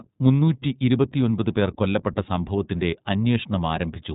മൂന്നൂറ്റി ഇരുപത്തിയൊൻപത് പേർ കൊല്ലപ്പെട്ട സംഭവത്തിന്റെ അന്വേഷണമാരംഭിച്ചു